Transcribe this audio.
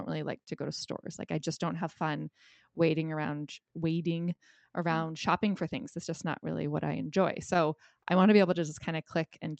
really like to go to stores. Like I just don't have fun waiting around, waiting mm-hmm. around shopping for things. It's just not really what I enjoy. So I want to be able to just kind of click and